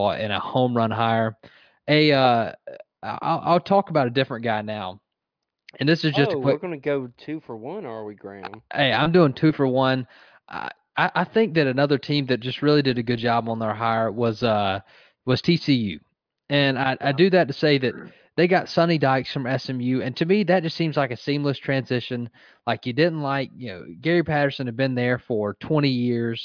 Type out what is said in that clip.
in a home run hire. A uh, I'll, I'll talk about a different guy now. And this is just oh, quick, We're going to go two for one, are we, Graham? Hey, I'm doing two for one. I, I, I, think that another team that just really did a good job on their hire was uh, was TCU, and I, I do that to say that they got Sonny Dykes from SMU, and to me that just seems like a seamless transition. Like you didn't like you know Gary Patterson had been there for twenty years,